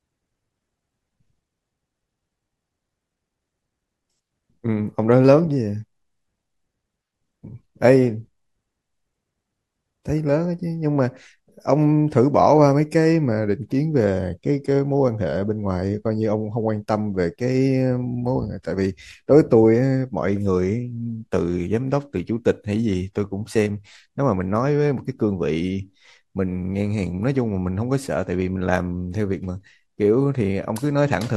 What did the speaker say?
ừ, ông đó lớn gì vậy? Ê, thấy lớn đó chứ nhưng mà ông thử bỏ qua mấy cái mà định kiến về cái cái mối quan hệ bên ngoài coi như ông không quan tâm về cái ờ, mối quan hệ tại vì đối với tôi á, mọi người ấy, từ giám đốc từ chủ tịch hay gì tôi cũng xem nếu mà mình nói với một cái cương vị mình ngang hàng nói chung là mình không có sợ tại vì mình làm theo việc mà kiểu thì ông cứ nói thẳng